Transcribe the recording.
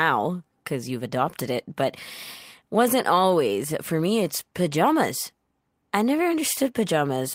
now because you've adopted it, but wasn't always. For me, it's pajamas. I never understood pajamas.